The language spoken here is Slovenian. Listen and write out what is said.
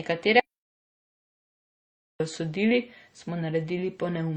Nekatere dosodili, smo naredili po